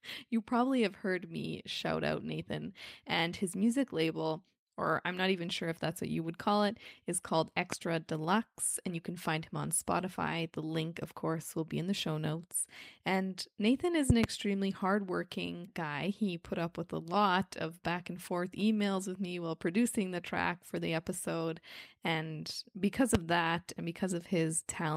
you probably have heard me shout out Nathan and his music label or I'm not even sure if that's what you would call it, is called Extra Deluxe, and you can find him on Spotify. The link, of course, will be in the show notes. And Nathan is an extremely hardworking guy. He put up with a lot of back and forth emails with me while producing the track for the episode. And because of that, and because of his talent,